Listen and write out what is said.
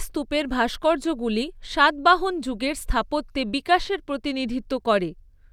স্তূপের ভাস্কর্যগুলি সাতবাহন যুগের স্থাপত্যে বিকাশের প্রতিনিধিত্ব করে।